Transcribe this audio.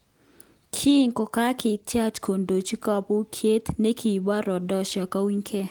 Kin kokakitiach kodochi kobokyinet nekibo Rhodesia kounyege.